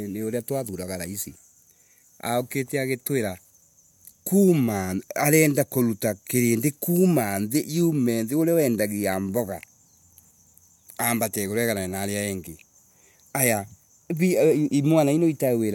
uria twathuraga raisi, aukite agitwira kumaaa arenda kuruta kirindi kuma thi, yume thi uria wendagia mboga, ambate iguru eganane na aria engi. Haya, ri mwana ino ite wira